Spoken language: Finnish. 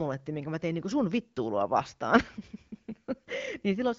amuletti, minkä mä tein niin sun vittuulua vastaan, niin silloin